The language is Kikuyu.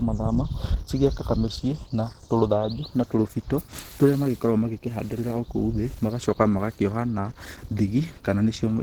thama cigĩakaga mĩciĩ na tũrũbitũ tũrĩa makoragwo magĩkĩhandĩrĩra okũu thĩ magacoka magakĩoha na ndigi kana nĩcio